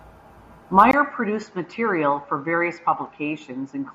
Meyer produced material for various publications including